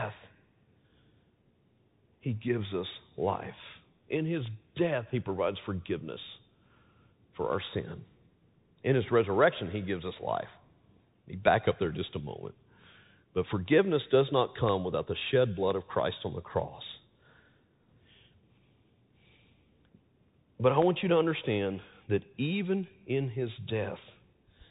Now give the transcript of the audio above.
he gives us life. In his death, he provides forgiveness for our sin. In his resurrection, he gives us life. Let me back up there just a moment. But forgiveness does not come without the shed blood of Christ on the cross. But I want you to understand that even in his death,